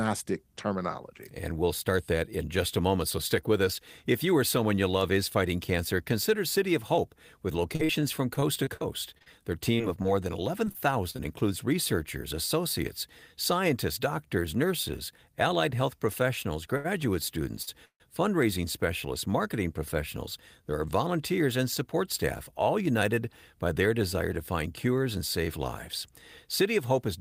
terminology. And we'll start that in just a moment, so stick with us. If you or someone you love is fighting cancer, consider City of Hope with locations from coast to coast. Their team of more than 11,000 includes researchers, associates, scientists, doctors, nurses, allied health professionals, graduate students, fundraising specialists, marketing professionals. There are volunteers and support staff, all united by their desire to find cures and save lives. City of Hope is